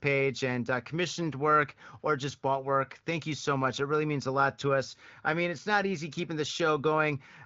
page and uh, commissioned work or just bought work. Thank you so much. It really means a lot to us. I mean, it's not easy keeping the show going.